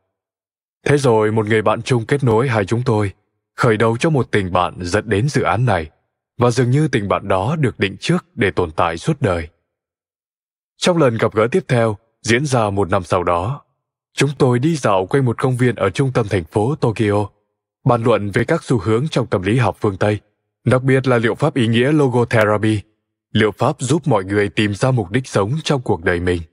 Thế rồi một người bạn chung kết nối hai chúng tôi, khởi đầu cho một tình bạn dẫn đến dự án này và dường như tình bạn đó được định trước để tồn tại suốt đời. Trong lần gặp gỡ tiếp theo, diễn ra một năm sau đó, chúng tôi đi dạo quanh một công viên ở trung tâm thành phố Tokyo, bàn luận về các xu hướng trong tâm lý học phương Tây, đặc biệt là liệu pháp ý nghĩa logotherapy liệu pháp giúp mọi người tìm ra mục đích sống trong cuộc đời mình.